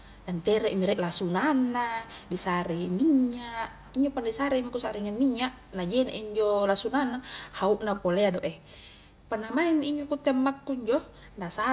ntere mi rek lasunanna, di sare i minnya', injo punna disare mi kusakring minnya na jene injo lasunanna, haukna pole do e, punna maing mi ku utte ammaku injo na sare